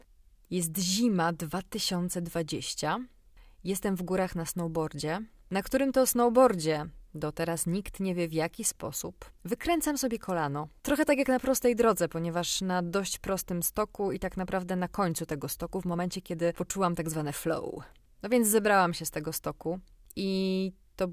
Jest zima 2020. Jestem w górach na snowboardzie, na którym to snowboardzie do teraz nikt nie wie w jaki sposób. Wykręcam sobie kolano. Trochę tak jak na prostej drodze, ponieważ na dość prostym stoku i tak naprawdę na końcu tego stoku, w momencie kiedy poczułam tak zwane flow. No więc zebrałam się z tego stoku i to